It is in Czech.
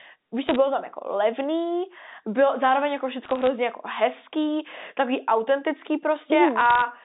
víš, to bylo tam jako levný, bylo zároveň jako všechno hrozně jako hezký, takový autentický prostě mm. a